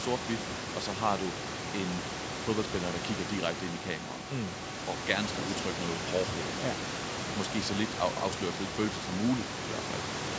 sort-hvidt, og så har du en fodboldspiller, der kigger direkte ind i kameraet, mm. og gerne skal udtrykke noget hårdhed. Ja. Måske så lidt afslører så lidt følelser som muligt, i hvert fald.